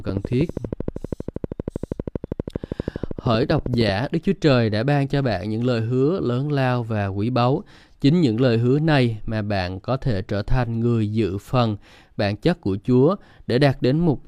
cần thiết hỡi độc giả đức chúa trời đã ban cho bạn những lời hứa lớn lao và quý báu Chính những lời hứa này mà bạn có thể trở thành người dự phần bản chất của Chúa. Để đạt đến mục